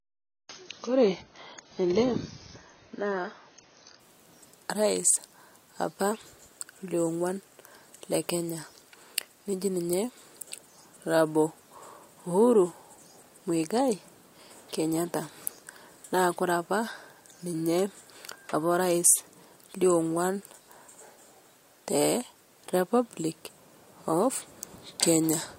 Kore alee naa rais apaa le ong'uan le Kenya neji Hon Uhuru Muigai Kenyatta, naa kore apa ninye opa rais le ong'uan te Repubic of Kenya,